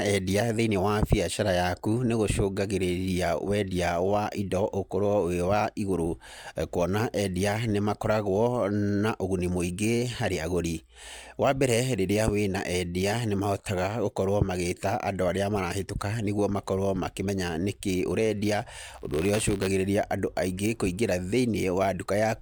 endia thĩiniĩ wa biacara yaku nĩgũcũngagĩrĩria wendia wa indo ũkorwo wĩ wa igũrũ, kuona endia nĩmakoragwo na ũguni mũingĩ harĩ agũri. Wambere rĩrĩa wĩna endia nĩmahotaga gũkorwo magĩta andũ arĩa marahĩtũka nĩguo makorwo makĩmenya nĩkĩĩ ũrendia, ũndũ ũrĩa ũcũngagĩrĩria andũ aingĩ kũingĩra thĩiniĩ wa nduka yaku